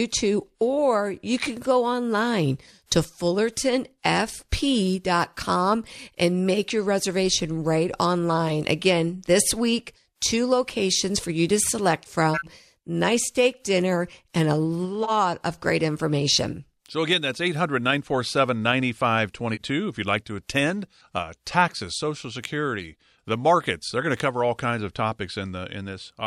or you can go online to fullertonfp.com and make your reservation right online. Again, this week, two locations for you to select from, nice steak dinner, and a lot of great information. So, again, that's 800 947 9522 if you'd like to attend. Uh, taxes, Social Security, the markets. They're going to cover all kinds of topics in the in this